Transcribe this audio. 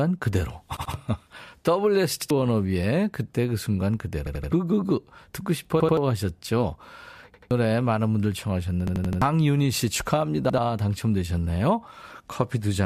그대로. WSG 원업비의 그때 그 순간 그대로. 그그그 그, 그. 듣고 싶어요 하셨죠. 이 노래 많은 분들 청하셨는데 방윤희 씨 축하합니다. 당첨되셨네요. 커피 두